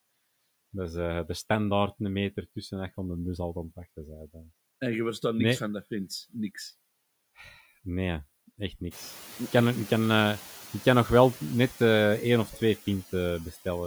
Dat is eh, de standaard een meter tussen dat je de bus altijd aan wachten En je wist dan niks van dat vriend? Niks? Nee, echt niks. Ik mm. kan, kan, uh, kan nog wel net uh, één of twee pinten bestellen